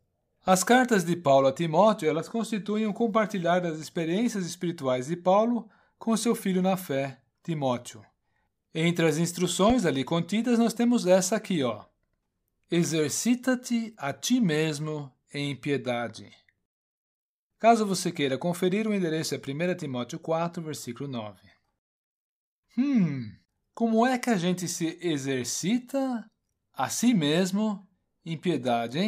As cartas de Paulo a Timóteo, elas constituem um compartilhar das experiências espirituais de Paulo com seu filho na fé, Timóteo. Entre as instruções ali contidas, nós temos essa aqui, ó. Exercita-te a ti mesmo em piedade. Caso você queira conferir, o endereço é 1 Timóteo 4, versículo 9. Hum, como é que a gente se exercita a si mesmo em piedade,